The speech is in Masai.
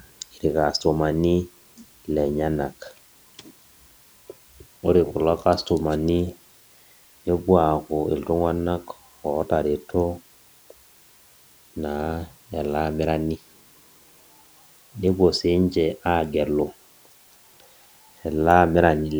irkastomani lenyenak ore kuna kastomani nepuo aaku ltunganak otareto ele amirani nepuo sinche agelu ele amirani